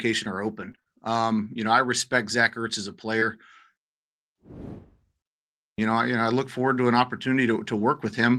communication are open. Um, you know, I respect Zach Ertz as a player. You know, I, you know, I look forward to an opportunity to, to work with him,